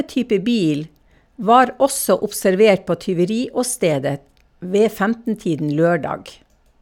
type bil var også observert på tyveriåstedet ved 15-tiden lørdag.